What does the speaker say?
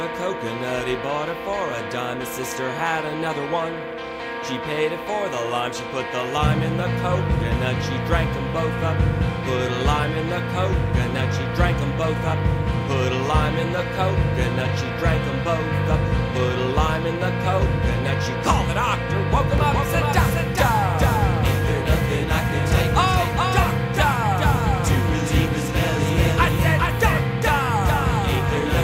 a coconut, he bought it for a dime. His sister had another one. She paid it for the lime, she put the lime in the coconut, she drank them both up. Put a lime in the coconut, she drank them both up. Put a lime in the coconut, she drank them both up. Put a lime in the coconut, she caught.